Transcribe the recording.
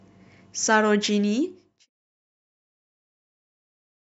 Sarojini Chengara and Shivaji